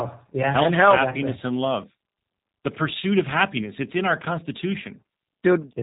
Yeah. Health, and health. Happiness exactly. and love. The pursuit of happiness. It's in our constitution. Dude. It